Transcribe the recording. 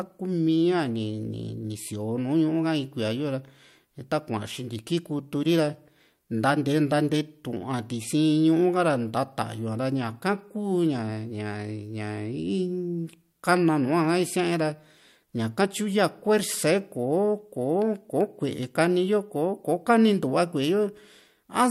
ntaku mii´a ni ni sioo nùù ñuu ha in kuía yo ra takua xintiki kutu ri´ra ni nanteni nateetua tisi´n ñuu ka´ra ni nta tayu´a ra ñaka kuu ña ña in kana nua´ha isiae´ra ñaka tyu íya kuersa´e kò´o ko kué kani yo kò´o ko kanintuva kué yo a